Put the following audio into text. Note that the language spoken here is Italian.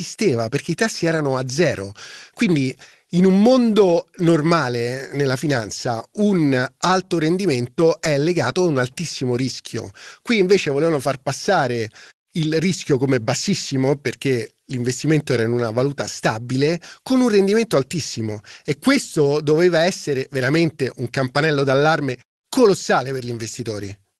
esisteva perché i tassi erano a zero. Quindi in un mondo normale nella finanza un alto rendimento è legato a un altissimo rischio. Qui invece volevano far passare il rischio come bassissimo perché l'investimento era in una valuta stabile con un rendimento altissimo e questo doveva essere veramente un campanello d'allarme colossale per gli investitori.